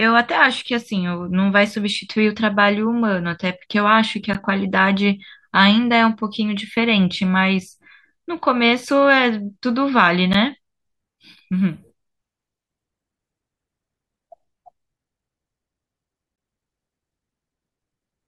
eu até acho que, assim, eu- não vai substituir o trabalho humano, até porque eu acho que a qualidade ainda é um pouquinho diferente, mas no começo é, tudo vale, né? Uhum.